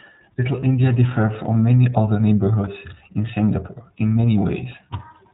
Little India differs from many other neighbourhoods in Singapore in many ways.